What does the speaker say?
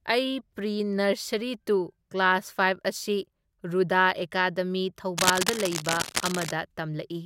ꯑꯩ pre nursery to class five ꯑꯁꯤ ꯔꯨꯗꯥ ꯑꯦꯀꯥꯗꯃꯤ ꯊꯧꯕꯥꯜꯗ ꯂꯩꯕ ꯑꯃꯗ ꯇꯝꯂꯛꯢ꯫